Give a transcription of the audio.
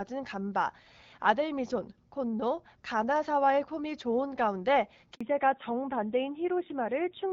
가진 간바. 아델미손, 콘노, 가나사와의 폼이 좋은 가운데 기세가 정반대인 히로시마를